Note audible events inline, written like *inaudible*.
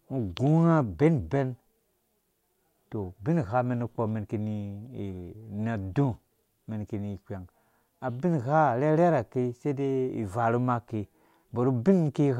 ungo ugu unga abɛn ibɛn tɔ ubingha amɛn nukpɔ umɛn iki ni *hesitation* na adu umɛn iki ni rhwɛng abingha arhɛrhɛ rhaka isidɛ ivarhum ake bɔr ubin ki